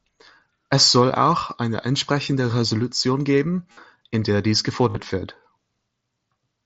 Es soll auch eine entsprechende Resolution geben, in der dies gefordert wird.